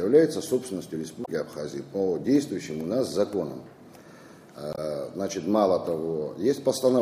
являются собственностью Республики Абхазии по действующему у нас законом. А, значит, мало того, есть постановление